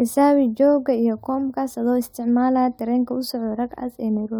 xisaabi joogga iyo kombaska adoo isticmaalaya tareenka u socda rccg ee nairobi